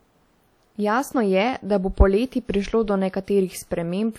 Jasno je, da bo poleti prišlo do nekaterih sprememb